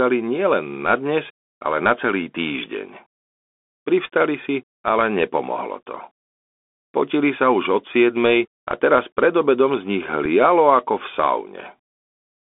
nielen na dnes, ale na celý týždeň. Privstali si, ale nepomohlo to. Potili sa už od siedmej a teraz pred obedom z nich hlialo ako v saune.